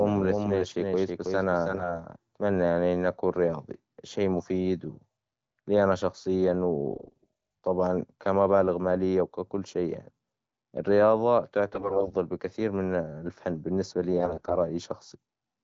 فنان، وهم الاثنين شي كويس، بس انا اتمنى يعني ان اكون رياظي، شي مفيد لي أنا شخصياً وطبعاً ك مبالغ مالية، وككل شي يعني، الرياظة تعتبر أفظل بكثير من الفن، بالنسبة لي أنا ك رأي شخصي،